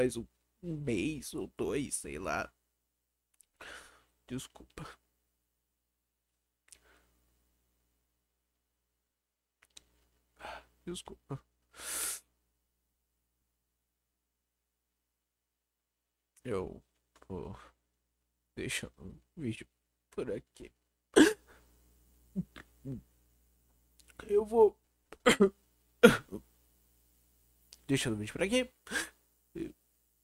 faz um, um mês ou dois, sei lá. Desculpa. Desculpa. Eu vou deixar o vídeo por aqui. Eu vou deixando o vídeo por aqui.